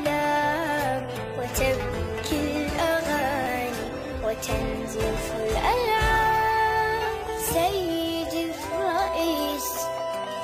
الدولاب وتبكي الأغاني وتنزف الألعاب سيد الرئيس